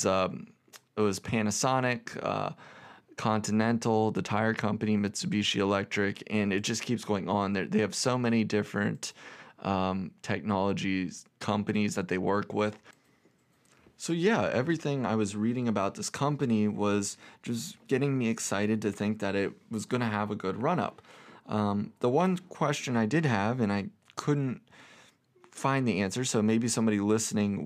um, it was Panasonic. Uh, Continental, the tire company, Mitsubishi Electric, and it just keeps going on. they they have so many different um, technologies companies that they work with. So, yeah, everything I was reading about this company was just getting me excited to think that it was going to have a good run up. Um, the one question I did have, and I couldn't find the answer, so maybe somebody listening